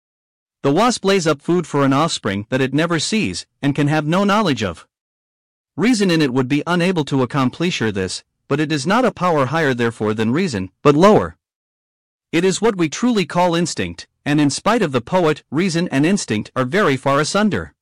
The wasp lays up food for an offspring that it never sees and can have no knowledge of. Reason in it would be unable to accomplish this, but it is not a power higher therefore than reason, but lower. It is what we truly call instinct, and in spite of the poet, reason and instinct are very far asunder.